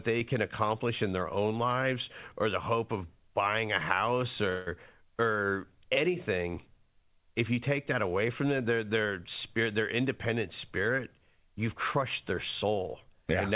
they can accomplish in their own lives or the hope of buying a house or or anything if you take that away from them their their spirit their independent spirit you've crushed their soul yeah. and now